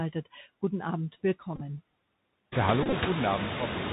Guten Abend, willkommen. Ja, hallo, guten Abend, Frau Böhler.